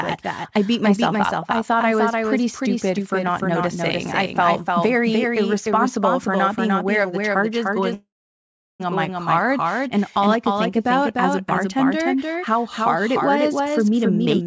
like that. I beat myself up. I thought I was pretty stupid for not noticing. I felt very irresponsible for not being aware of the charges going on my card. And all I could think about as a bartender, how hard it was for me to make